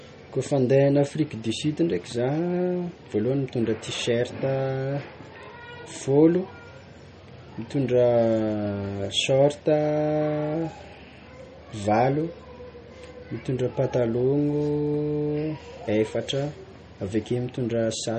Kôfa ande en Afrique du sud ndraiky zah, voalohany mitondra tiserta fôlo, mitondra sôrta valo, mitondra patalogno efatra, aveke mitondra